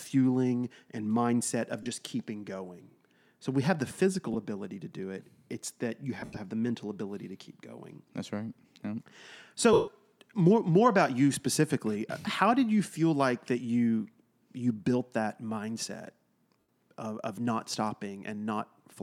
fueling and mindset of just keeping going. So we have the physical ability to do it. It's that you have to have the mental ability to keep going. That's right. Yeah. So more more about you specifically. How did you feel like that you you built that mindset of, of not stopping and not